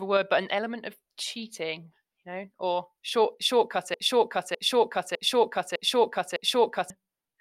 a word, but an element of cheating, you know, or short shortcutting.